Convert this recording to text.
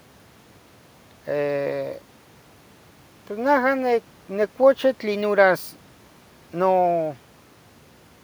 pos naha ni nicuche tlinuras no